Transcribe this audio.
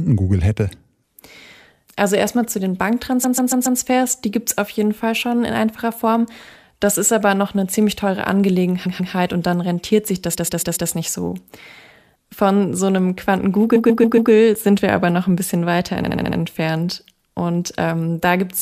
Quanten-Google hätte? Also erstmal zu den Banktransfers, die gibt es auf jeden Fall schon in einfacher Form. Das ist aber noch eine ziemlich teure Angelegenheit und dann rentiert sich das nicht so. Von so einem Quanten-Google sind wir aber noch ein bisschen weiter entfernt. Und ähm, da gibt